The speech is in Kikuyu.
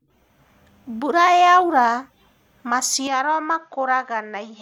mbura yaura, mciaro makuraga